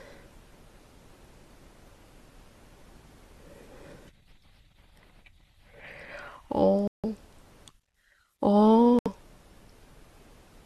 어, 어,